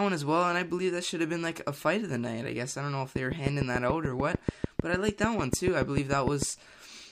one as well, and I believe that should have been like a fight of the night. I guess I don't know if they were handing that out or what, but I like that one too. I believe that was